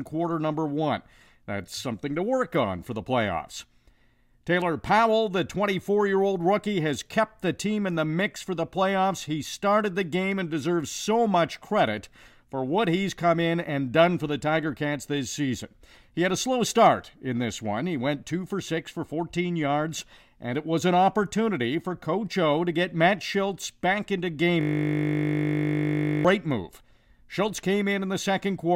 quarter number one. That's something to work on for the playoffs. Taylor Powell, the 24 year old rookie, has kept the team in the mix for the playoffs. He started the game and deserves so much credit for what he's come in and done for the Tiger Cats this season. He had a slow start in this one. He went two for six for 14 yards, and it was an opportunity for Coach O to get Matt Schiltz back into game great move. Schiltz came in in the second